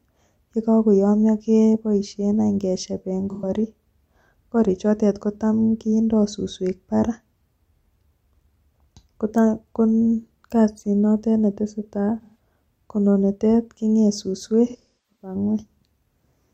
ye gagoyomyoo keboishen anyy keshebeen koriik, koriik chotet kotam kindoo susweek barak, ko kasiit notet nontesetai konogeer kogagingei susweek kobaa ngweny.